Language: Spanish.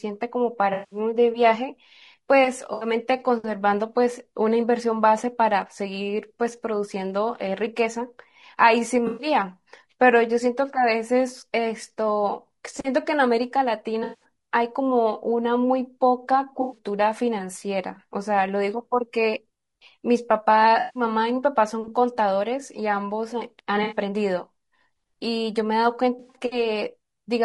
como para irme de viaje, pues obviamente conservando pues una inversión base para seguir pues produciendo eh, riqueza, ahí sí me iría. Pero yo siento que a veces esto, siento que en América Latina hay como una muy poca cultura financiera. O sea, lo digo porque mis papás, mamá y mi papá son contadores y ambos eh, han emprendido. Y yo me he dado cuenta que,